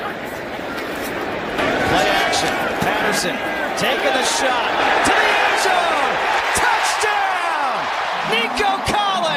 Play action. Patterson taking the shot to the end zone. Touchdown! Nico